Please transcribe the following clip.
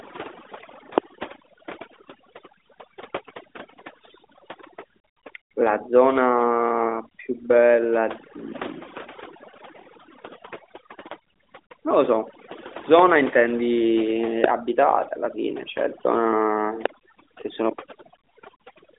La zona più bella, mh, Non lo so, zona intendi abitata alla fine, cioè zona che sono...